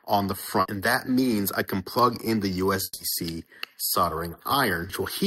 on the front. And that means I can plug in the USB-C soldering iron, which will heat